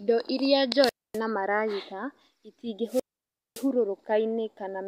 Indo iria njore cia maragita itingĩhũthĩka ihahũrũkaine kana